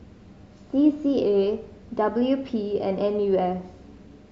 C C A W P and N U S